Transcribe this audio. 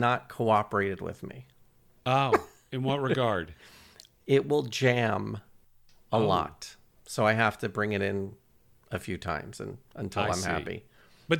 not cooperated with me. Oh, in what regard? It will jam a oh. lot. So I have to bring it in a few times and until I am happy. But